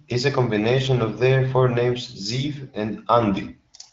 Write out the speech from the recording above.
is a combination of their forenames, Zeev and Andi.